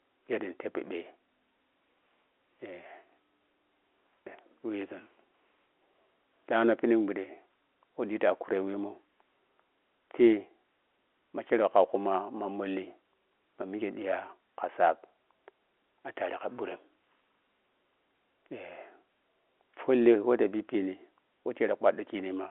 yadda nit epi phe eh wizun laano phidin ɓhude wo di ta akure wimun ti ma kire kau ku ma ma mollni ma mike diya ka saap a tare ka ɓhure eh folle we ta pniphini we tere phaɗo kinima